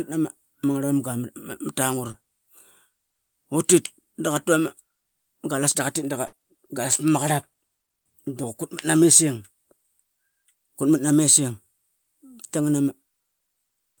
ma ngarlmamga Tangur utit da qa tu ama galas da qa tit da qa qalas pa ma qrlap da qa qutmat ma ising